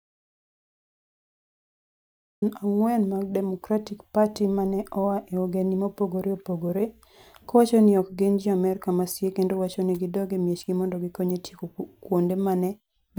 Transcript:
ang'wen mag Democratic Party ma ne oa e ogendini mopogore opogore, kowacho ni ok gin Jo-Amerka masie kendo wacho ni "gidog e miechgi mondo gikony e tieko kuonde ma ne